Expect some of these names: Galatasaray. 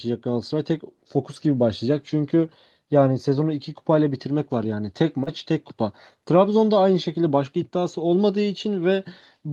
başlayacak Galatasaray. Tek fokus gibi başlayacak. Çünkü yani sezonu 2 kupayla bitirmek var yani. Tek maç tek kupa. Trabzon'da aynı şekilde başka iddiası olmadığı için ve